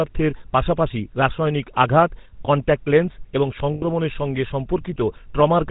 পদার্থের পাশাপাশি রাসায়নিক আঘাত, কন্ট্যাক্ট লেন্স এবং সংক্রমণের সঙ্গে সম্পর্কিত ট্রমার